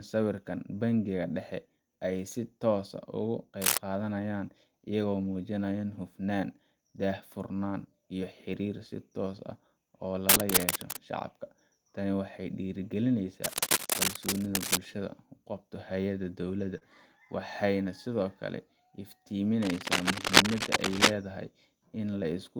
saraakiisha Bankiga Dhexe ay si toos ah uga qaybgalayaan, iyagoo muujinaya hufnaan, daahfurnaan, iyo xiriir toos ah oo lala yeesho shacabka. Tani waxay dhiirrigelinaysaa kalsoonida bulshada ku qabto hay’adaha dowladda, waxayna sidoo kale iftiiminaysaa muhiimadda ay leedahay in la isku